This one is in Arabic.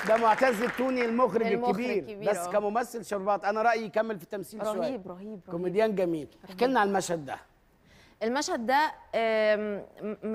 ده معتز التوني المخرج, المخرج الكبير, بس آه. كممثل شربات انا رايي يكمل في التمثيل شويه رهيب رهيب كوميديان جميل احكي لنا على المشهد ده المشهد ده ما